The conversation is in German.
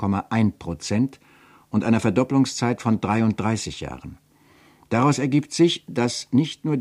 2,1 Prozent und einer Verdopplungszeit von 33 Jahren. Daraus ergibt sich, dass nicht nur